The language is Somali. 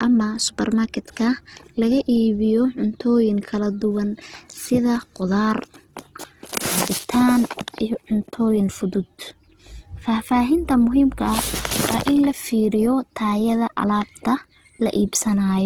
amah supermarket laga ibiyoh cuntoyin kaladuwan setha quthar cabitaan iyo cunta, futhut fafahinta muhimka aah wa in lafahmoh tayada alabta la ibsanayoh